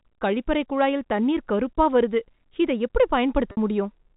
கழிப்பறை குழாயில் தண்ணீர் கருப்பா வருது, இத எப்படி பயன்படுத்த முடியும்